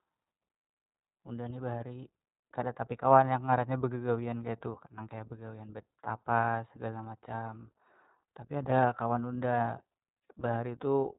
Unda nih bahari kada tapi kawa yang ngarannya begegawian kaitu nang kaya begawian betetapas segala macam tapi ada kawan unda bahari tuh